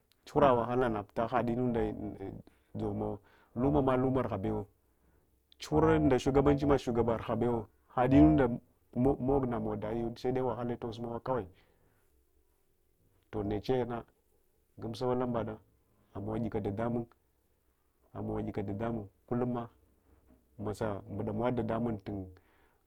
chugluina wahala naputa ghainunda tsovmowu lumama luma rugna bewo chughura nda shugaban chims shugaba rugha bewo had’inunda mognamow dadiwo sede wahale tosmow kawai toh nechayanggumsaws lambada amawaks dadamung amawa'lls dadamung lsullum mah mass mbudamaws dedsmunatun